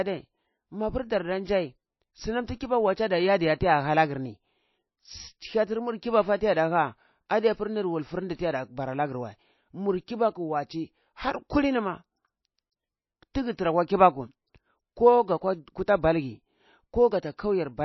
adai mapur dardan jai sunam ti chibak waci ada iya ti yada hala girni hiyatir mur kibaku fa tiyada haa adi ya pur nir wulfur di nya da bara lagir wəi, mur kibaku waci har kulini ma tigi tara kwa kibaku, ko ga kwa kuta balgi ko gata kauyer